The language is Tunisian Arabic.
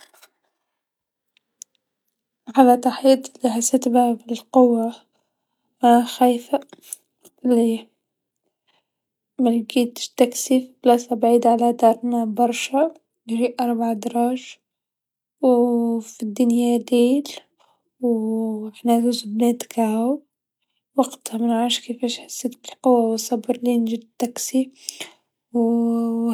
لحظات حياتي لحسيت بيها بالقوى وانا خايفه وقت لي ملقيتش تاكسي في بلاصه بعيدا على دارنا برشا ري اربع دراج و في الدنيا ليل و احنا زوز بنات كاو وقتها منعرفش كيفاش حسيت بالقوى و اصبرني لين جي تاكسي و